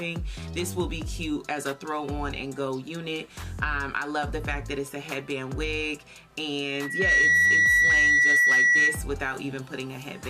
This will be cute as a throw on and go unit. Um, I love the fact that it's a headband wig and yeah, it's, it's slaying just like this without even putting a headband